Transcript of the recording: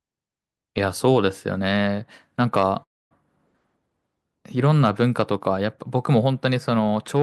いや、そうですよね。なんか、いろんな文化とか、やっぱ僕も本当にその、長